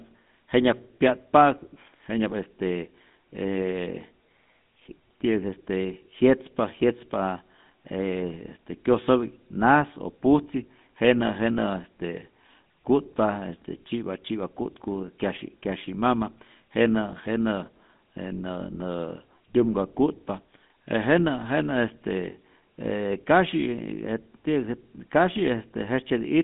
jenya'p pya'tpa'äk jenyap este e ti'yäk este jyetzpa jetzpa e este kyosopik nas o putzi jenä jenä' este ku'tpa, tzyipa tzyipa ku'tku' kyasyi' kyasyi mama, jena' jenä nä nä tyumka ku'tpa, je jenä este e kasyi je ti'yäk je kasyi jejtzyeti